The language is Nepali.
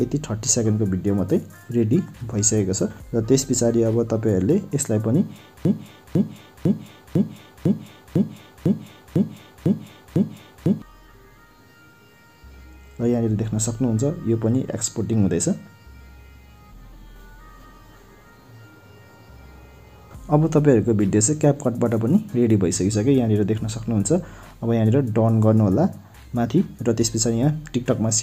यति थर्टी सेकेन्डको भिडियो मात्रै रेडी भइसकेको छ र त्यस पछाडि अब तपाईँहरूले यसलाई पनि र यहाँनिर देख्न सक्नुहुन्छ यो पनि एक्सपोर्टिङ हुँदैछ अब तपाईँहरूको भिडियो चाहिँ क्यापकटबाट पनि रेडी भइसकिसक्यो यहाँनिर देख्न सक्नुहुन्छ अब यहाँनिर डन गर्नुहोला माथि र त्यस पछाडि यहाँ टिकटकमा